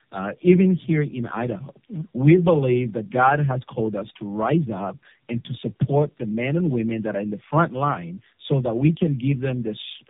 uh, even here in Idaho. Yeah. We believe that God has called us to rise up and to support the men and women that are in the front line so that we can give them the